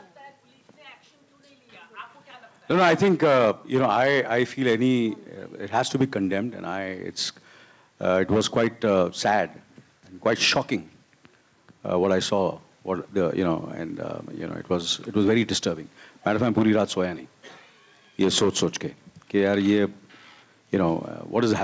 No, no, I think, uh, you know, I, I feel any, uh, it has to be condemned and I, it's, Uh, it was quite uh, sad and quite shocking uh, what I saw. What the, you know, and you know, it was it was very disturbing. Matter of fact, पूरी raat soya nahi. ये सोच सोच ke ke, यार ye, you know, what is